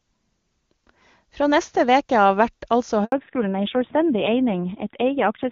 Frå neste veke av vert altså høgskulen ei sjølvstendig eining, eit eige